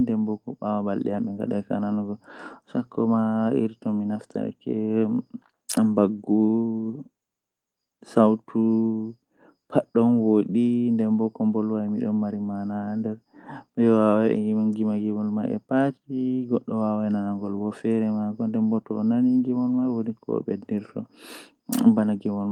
feere